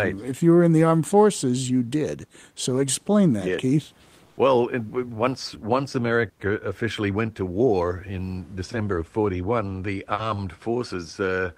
right. if you were in the armed forces, you did. So explain that, yeah. Keith. Well, it, once once America officially went to war in December of '41, the armed forces, uh,